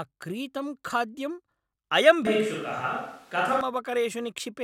क्रीतं खाद्यम् अयं भिक्षुकः कथं अवकरेषु निक्षिपेत्?